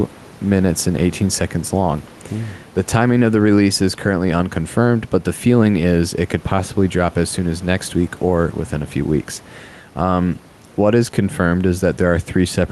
minutes and 18 seconds long. Mm. The timing of the release is currently unconfirmed, but the feeling is it could possibly drop as soon as next week or within a few weeks. Um, what is confirmed is that there are three separate